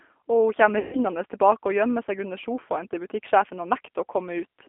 Og hun kjem rennende tilbake og gjemmer seg under sofaen til butikksjefen og nekter å komme ut.